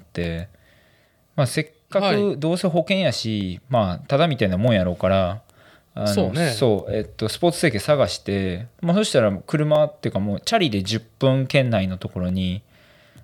って、まあ、せっかくどうせ保険やし、まあただみたいなもんやろうからそうねそう、えっと、スポーツ整形探して、まあ、そしたら車っていうかもうチャリで10分圏内のところに、